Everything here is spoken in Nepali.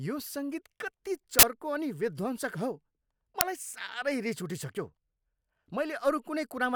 यो सङ्गीत कति चर्को अनि विध्वंसक हौ, मलाई साह्रै रिस उठिसक्यो। मैले अरू कुनै कुरामा